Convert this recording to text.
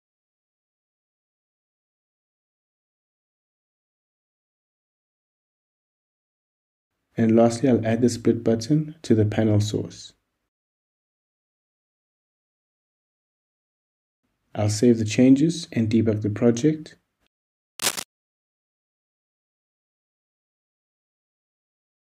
And lastly, I'll add the split button to the panel source. I'll save the changes and debug the project.